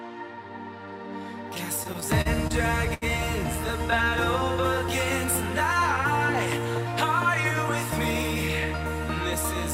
castles and dragons, the battle begins tonight. Are you with me? This